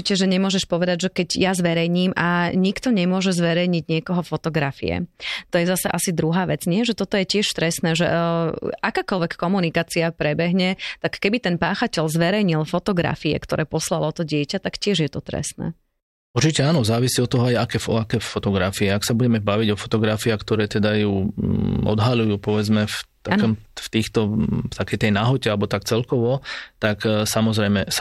že nemôžeš povedať, že keď ja zverejním a nikto nemôže zverejniť niekoho fotografie. To je zase asi druhá vec, nie? Že toto je tiež stresné, že uh, akákoľvek komunikácia prebehne, tak keby ten páchateľ zverejnil fotografie, ktoré poslalo to dieťa, tak tiež je to trestné. Určite áno, závisí od toho aj aké, aké fotografie. Ak sa budeme baviť o fotografiách, ktoré teda ju mm, odhaľujú povedzme v takom, v týchto, v takej tej nahote alebo tak celkovo, tak e, samozrejme,